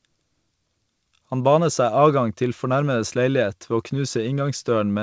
Han banet seg adgang til fornærmedes leilighet ved å knuse inngangsdøren